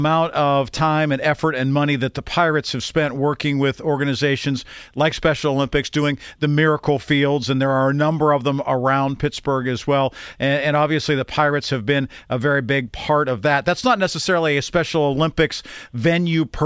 amount of time and effort and money that the Pirates have spent working with organizations like Special Olympics, doing the miracle fields, and there are a number of them around Pittsburgh as well. And, and obviously, the Pirates have been a very big part of that. That's not necessarily a Special Olympics venue per